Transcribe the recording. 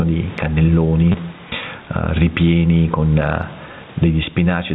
di cannelloni, uh, ripieni con uh, degli spinaci e